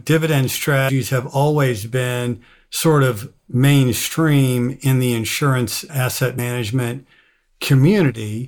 dividend strategies have always been sort of mainstream in the insurance asset management community.